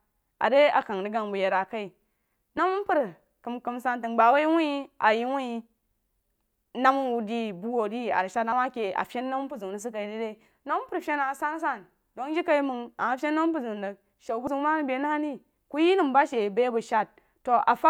a rí a kag rig gane bəiyed rn kai nama mpər kam kam san tag ba woi wuh a ye wuh nam yu de bu bvou ri a fəng nam mpər zeun rig sed kai rí re nam mpər feni hah sansan dəng jerikaiməng ama feni nama mpər zeun rig shou bu zeun mo rig ku ring ye nem ba she bəi a bəng sham to a fəng